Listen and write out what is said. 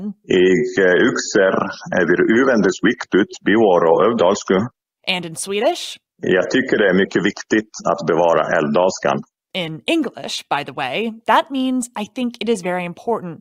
eh, eh, and in Swedish, Jag tycker det är mycket viktigt att bevara älvdalskan in English, by the way, that means I think it is very important